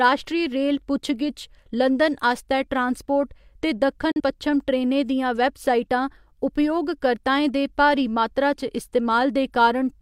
राश्ट्री रेल पुच्छ गिच्छ, लंदन आस्तै ट्रांसपोर्ट, ते दक्खन पश्चम ट्रेनें दियां वेबसाइटां उपयोगकर्ताएं दे भारी मात्तरा च इस्तेमाल दे कारण